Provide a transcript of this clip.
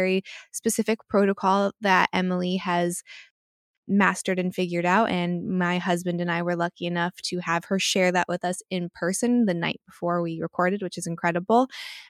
very specific protocol that Emily has mastered and figured out. And my husband and I were lucky enough to have her share that with us in person the night before we recorded, which is incredible.